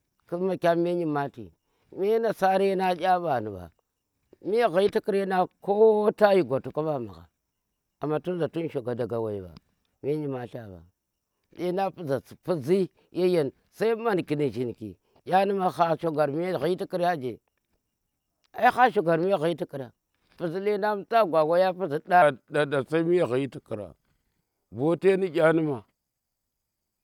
khus ma kyen me nyimalti me nasare nang ɗa mbanu ɓa me xhi tukurenang ko ta yi gwar to ka mba magha, amma tunza tun mbu shoga me nyimalti mba lendang za pizii ye yeng sai manki ni gjinki kya nu ma ha shogar me xhi tukuran je ai ha shogar me xhi tukurang puzzi lendand muta gwa wai a puzzi dat dat dat sai me xhi tukura bote kya ni ma?